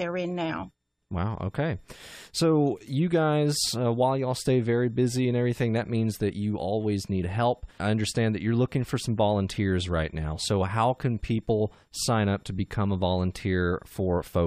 they're in now. Wow. Okay. So, you guys, uh, while y'all stay very busy and everything, that means that you always need help. I understand that you're looking for some volunteers right now. So, how can people sign up to become a volunteer for